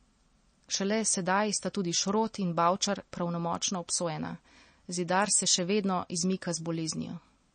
Šele sedaj sta tudi Šrot in Bavčar pravnomočno obsojena, Zidar se še vedno izmika z boleznijo.